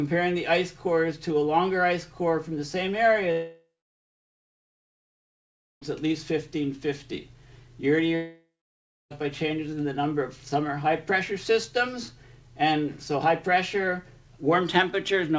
comparing the ice cores to a longer ice core from the same area, at least 1550. Year-to-year by changes in the number of summer high-pressure systems, and so high pressure, warm temperatures, no